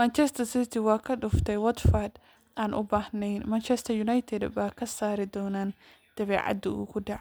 Manchester City waa kaa dhuftay Watford aan u baahnayn. Ma Manchester United baa ka saari doona dabeecadda uu ku